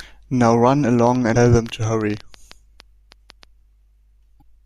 Now run along, and tell them to hurry.